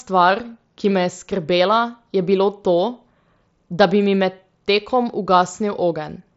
stvar, ki me je skrbela, je bilo to, da bi mi med tekom ugasnil ogenj.